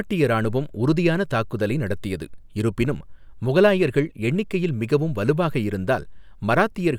மராட்டிய இராணுவம் உறுதியான தாக்குதலை நடத்தியது, இருப்பினும், முகலாயர்கள் எண்ணிக்கையில் மிகவும் வலுவாக இருந்தால், மராத்தியர்கள்